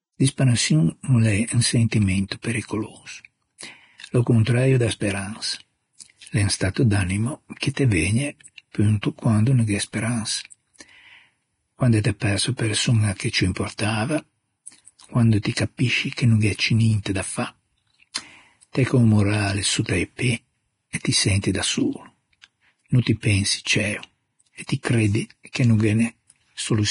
Disperaçion o l'é un sentimento pericoloso. O l'é o conträio da speransa. L'é un stæto d'animo che te vëgne ponto quande no gh'é speransa, quande t'æ perso a persoña che ciù importava, quando ti capisci che no gh'é ciù ninte da fâ, t'ê co-o morale sott'a-i pê e ti senti da solo. No ti pensi ciæo e ti creddi che no ghe n'é soluçion.